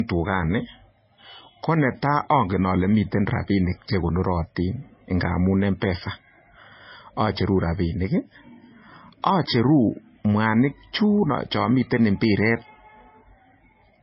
tugani ko netai ongen ole miten rabinik che konorotin ngamun M-Pesa, acheru rabinik, acheru mwanik chuno chon miten mbiret